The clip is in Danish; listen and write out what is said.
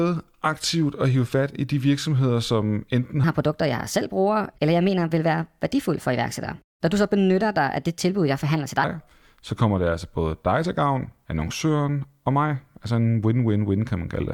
ved aktivt at hive fat i de virksomheder, som enten har produkter, jeg selv bruger, eller jeg mener vil være værdifuldt for iværksættere. Når du så benytter dig af det tilbud, jeg forhandler til dig, så kommer det altså både dig til gavn, annoncøren og mig. Altså en win-win-win, kan man kalde det.